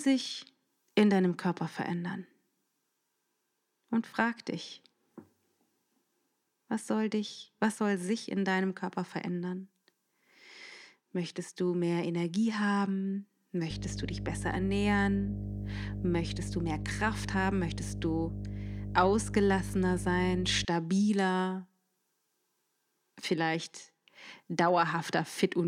sich in deinem Körper verändern? und frag dich, was soll dich, was soll sich in deinem Körper verändern? Möchtest du mehr Energie haben? Möchtest du dich besser ernähren? Möchtest du mehr Kraft haben? Möchtest du ausgelassener sein, stabiler, vielleicht dauerhafter fit und